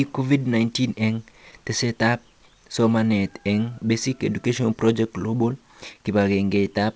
COVID 19 eng tesetab somanet eng Basic Education Project Global kibagengeit